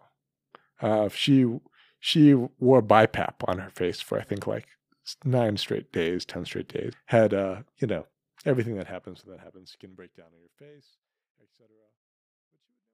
Uh, she she wore BiPAP on her face for I think like nine straight days, ten straight days. Had uh, you know everything that happens when that happens, skin breakdown on your face, etc. But she would never